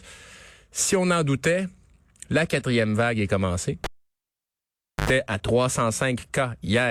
si on en doutait, la quatrième vague est commencée. était à 305 cas